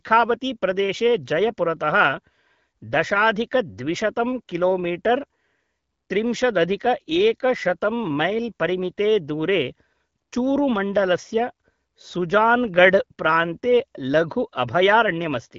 शेखावतीप्रदेशे जयपुरतः दशाधिक द्विसहस्रं किलोमीटर् त्रिंशद् अधिक एकशतं मैल् परिमिते दूरे चूरुमण्डलस्य सुजानगढ् प्रान्ते लघु अभयारण्यमस्ति।